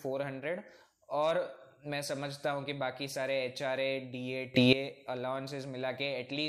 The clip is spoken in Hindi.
और मैं समझता हूँ कि बाकी सारे H R A D A T A allowances मिला के एटलीस्ट